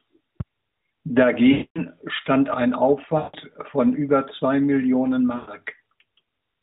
Dagegen stand ein Aufwand von über zwei Millionen Mark.